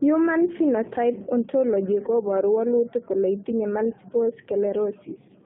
human Phenotype Ontology koporu wolutik kole itinye Multiple sclerosis.